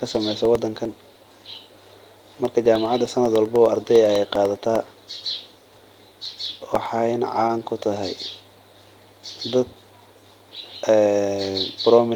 sameysa sanad walbo ardey ayeey qaadataa waxeey caan ku tahay dad